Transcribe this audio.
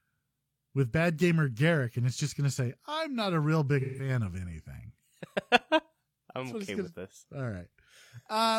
with Bad Gamer Garrick, and it's just going to say, "I'm not a real big fan of anything." I'm okay gonna, with this. All right. Uh,